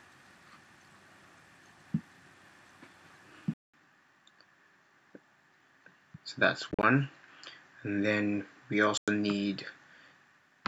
so that's one and then we also need